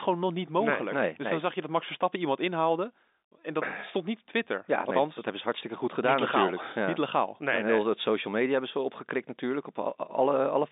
gewoon nog niet mogelijk. dus dan zag je dat Max Verstappen iemand inhaalde. En dat stond niet op Twitter. Ja, Althans, dat hebben ze hartstikke goed gedaan niet natuurlijk. Niet legaal. Nee, en heel dat social media hebben ze opgekrikt natuurlijk. Op alle, alle